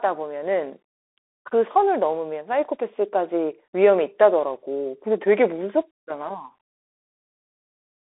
보면은 그 선을 넘으면 사이코패스까지 위험이 있다더라고. 근데 되게 무섭잖아.